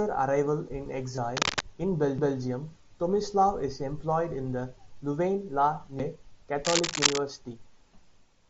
arrival in exile in Belgium, Tomislav is employed in the Louvain-la-Neuve Catholic University.